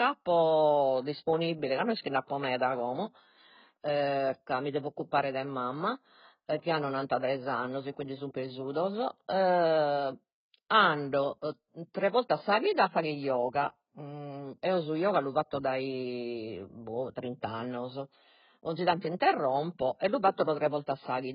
c'apo disponibile, ca no est chi nd'apo meda como, ca mi devo occupare de mamma chi at nonantatres annos, e quindi sun pesudos ando tres boltas sa chida a fagher yoga eo su yoga lu fatto dai boh trint'annos, 'onzi tantu interrompo e lu fatto pro tres boltas sa chida,